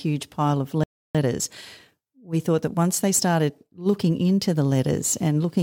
huge pile of letters, we thought that once they started looking into the letters and looking